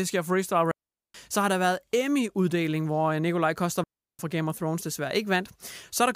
skal jeg freestyle Så har der været Emmy-uddeling, hvor øh, Nikolaj Koster fra Game of Thrones desværre ikke vandt. Så er der